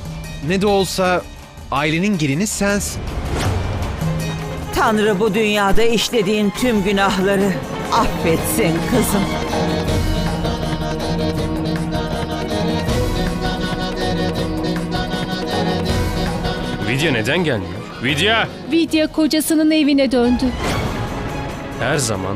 Ne de olsa ailenin gelini sensin. Tanrı bu dünyada işlediğin tüm günahları affetsin kızım. Vidya neden gelmiyor? Vidya! Vidya kocasının evine döndü. Her zaman